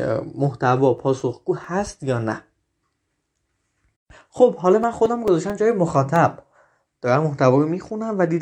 محتوا پاسخگو هست یا نه خب حالا من خودم گذاشتم جای مخاطب دارم محتوا رو میخونم و دیدم